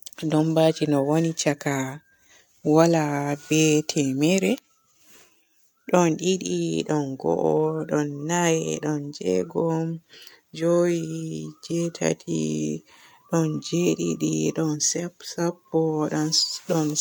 lambaji no wooni caaka waala be temerre. ɗon didi, ɗon go'o, ɗon nayi, ɗon jeego, joowi, jetati, ɗon jedid, ɗon sep-sappo, ɗon